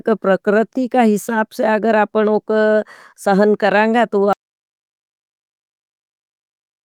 प्रकरती का हिसाप से अगर आपन उक सहन करेंगा तो वो